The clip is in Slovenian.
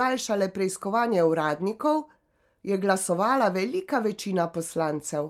olajšale preiskovanje uradnikov, je glasovala velika večina poslancev.